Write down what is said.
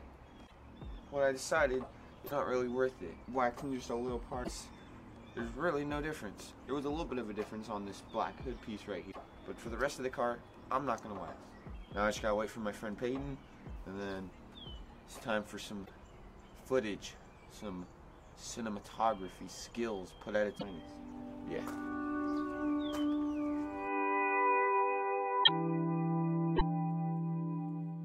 what I decided not really worth it. Waxing just a little part this, there's really no difference. There was a little bit of a difference on this black hood piece right but for the rest of the car, I'm not going to wax. Now I just got to wait for my friend Peyton, and then it's time for some footage, some cinematography skills put at its finest. Yeah.